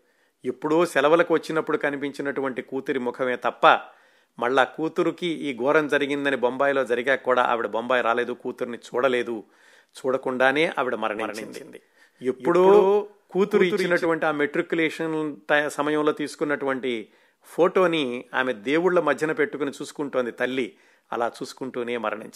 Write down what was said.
ఎప్పుడో సెలవులకు వచ్చినప్పుడు కనిపించినటువంటి కూతురి ముఖమే తప్ప మళ్ళా కూతురుకి ఈ ఘోరం జరిగిందని బొంబాయిలో జరిగాక కూడా ఆవిడ బొంబాయి రాలేదు కూతుర్ని చూడలేదు చూడకుండానే ఆవిడ మరణించింది ఎప్పుడో కూతురు ఇచ్చినటువంటి ఆ మెట్రికులేషన్ సమయంలో తీసుకున్నటువంటి ఫోటోని ఆమె దేవుళ్ల మధ్యన పెట్టుకుని చూసుకుంటోంది తల్లి అలా చూసుకుంటూనే మరణించింది